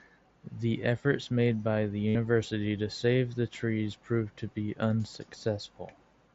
The efforts made by the university to save the trees proved to be unsuccessful.